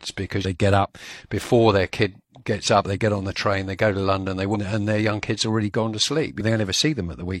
because they get up before their kid gets up, they get on the train, they go to London, they and, and, their young kids already gone to sleep. They never ever see them at the